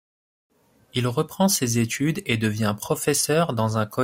Il reprend ses études et devient professeur dans un